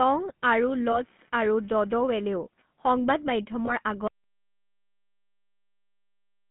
চং আৰুলড'ছ আৰু ড'ডৱেলেও সংবাদ মাধ্যমৰ আগত